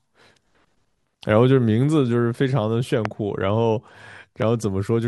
然后就是名字就是非常的炫酷，然后，然后怎么说，就